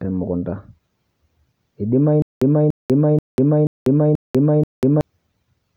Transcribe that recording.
temukunta. Eidimayu